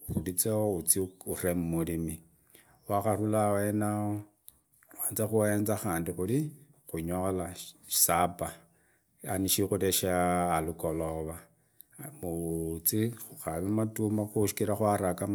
uliritzeo uzii uree mmurimi wakharula awengo, waanze kuenza khandi unyora super yaanii shikuria shaa alugolopa; uzii ukaree maduma shikiraa kwaraka